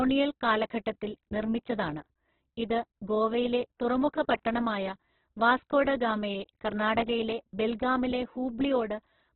colonial കാലഘട്ടത്തിൽ നിർമ്മിച്ചതാണ്, ഇത് ഗോവയിലെ തുറമുഖ പട്ടണമായ വാസ്കോഡ ഗാമയെ കർണാടകയിലെ ബെൽഗാമിലെ ഹൂബ്ലിയോട്